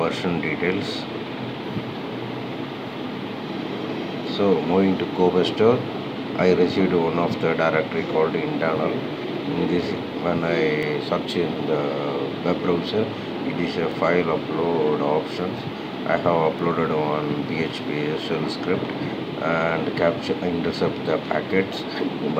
version details so moving to covestor i received one of the directory called internal in this when i search in the web browser it is a file upload options i have uploaded on php shell script and capture intercept the packets